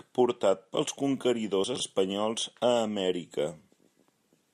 portat pels conqueridors espanyols a Amèrica.